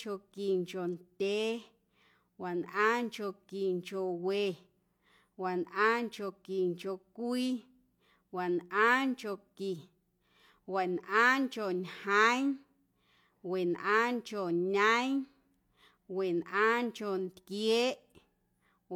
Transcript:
wenꞌaaⁿnchonquincho ndyee, wenꞌaaⁿnchonquincho we, wenꞌaaⁿnchonquincho cwii, wenꞌaaⁿnchonqui, wenꞌaaⁿncho ñjeeⁿ, wenꞌaaⁿncho ñeeⁿ, wenꞌaaⁿncho ntquieeꞌ,